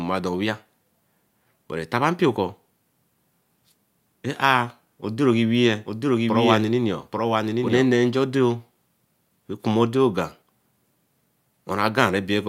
adé owia ɛkarabẹ kɔɔ aatuba mpio kɔ etãã odo nyo roki wi-yɛ epɔrɔ owa nini-nio bɛ owa rɛ neen nja odo yo. wa-kuma odo yo gáá baraz agá á nɔ